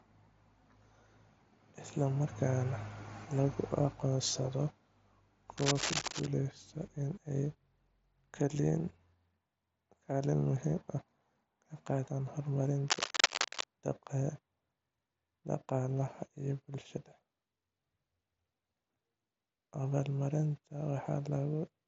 isla markaana loogu aqoonsado kuwa ku guuleysta inay kaalin muhiim ah ka qaataan horumarinta dhaqaalaha iyo bulshada. Abaalmarinta waxaa lagu